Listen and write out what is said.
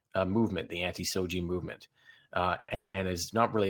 uh, movement, the anti-SOGI movement, uh, and is not really